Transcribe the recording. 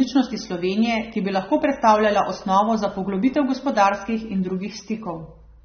odličnosti Slovenije, ki bi lahko predstavljala osnovo za poglobitev gospodarskih in drugih stikov.